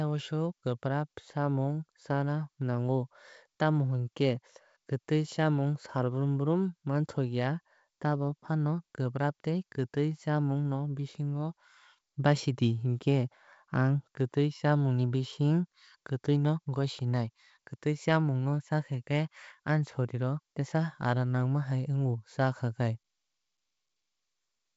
waisu kwkrap chamung chana nango tamo hinkhe kwtui chamung sal brum brum manthok ya. Tobo fano kwprap tei kwtwui chamung ni bisingo basidi hinkhe ang kwtui chamung ni bising kwtui no gosinai. Kwtui chamung no chakha khe aani sorirok teisa aaram nangma hai ongo chakhakhai.